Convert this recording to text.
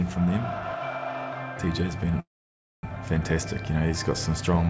from them. TJ's been fantastic. You know, he's got some strong